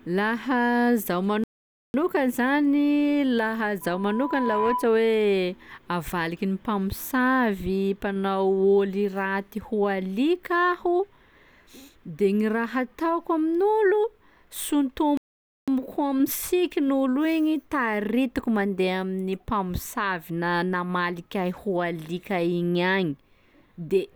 Laha zaho manoka zany- laha zaho manokany laha ohatsy hoe avaliky ny mpamosavy mpanao ôly raty ho alika aho de gny raha ataoko amin'olo, sontomiko amy sikiny olo igny taritiko mandeha amin'ny mpamosavy na- namalika ahy ho alika igny agny; de